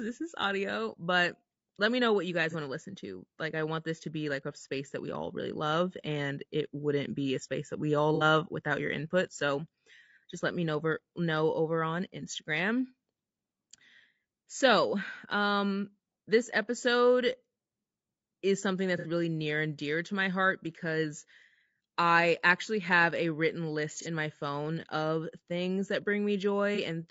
this is audio, but let me know what you guys want to listen to. Like I want this to be like a space that we all really love and it wouldn't be a space that we all love without your input. So just let me know over know over on Instagram. So, um this episode is something that's really near and dear to my heart because I actually have a written list in my phone of things that bring me joy and